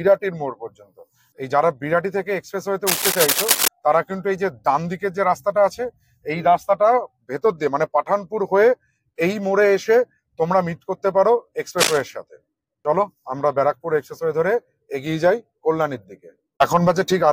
বিরাটির মোড় পর্যন্ত এই যারা বিরাটি থেকে এক্সপ্রেস এক্সপ্রেসওয়েতে উঠতে চাইছো তারা কিন্তু এই যে ডান দিকের যে রাস্তাটা আছে এই রাস্তাটা ভেতর দিয়ে মানে পাঠানপুর হয়ে এই মোড়ে এসে তোমরা মিট করতে পারো এক্সপ্রেসওয়ের সাথে চলো আমরা ব্যারাকপুর এক্সপ্রেসওয়ে ধরে এগিয়ে যাই কল্যাণীর দিকে এখন বাজে ঠিক